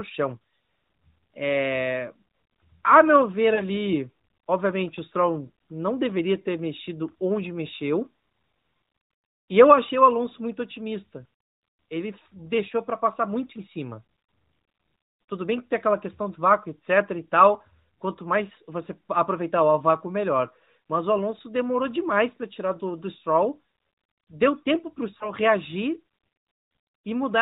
o chão. É, a meu ver, ali, obviamente, o Stroll não deveria ter mexido onde mexeu. E eu achei o Alonso muito otimista. Ele deixou para passar muito em cima. Tudo bem que tem aquela questão do vácuo, etc e tal. Quanto mais você aproveitar o vácuo, melhor. Mas o Alonso demorou demais para tirar do, do Stroll. Deu tempo para o Stroll reagir e mudar